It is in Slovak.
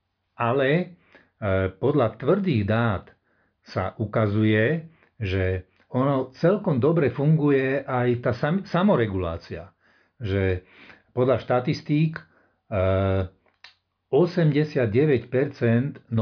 ale e, podľa tvrdých dát sa ukazuje, že ono celkom dobre funguje aj tá sam, samoregulácia. Že podľa štatistík e, 89